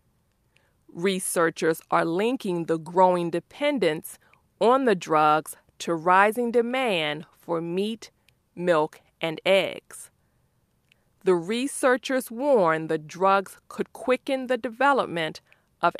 Researchers are linking the growing dependence on the drugs to rising demand for meat, milk, and eggs. The researchers warn the drugs could quicken the development of